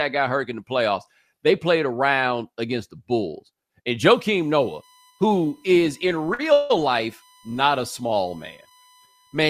got hurt in the playoffs, they played a round against the Bulls. And Joakim Noah, who is in real life not a small man. Man, he had to try to